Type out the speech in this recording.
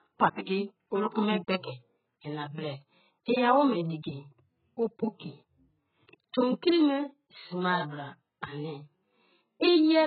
ba piki oloko me gbee ke ina pria iya wome diki o poki tomkri me sme a bra ani i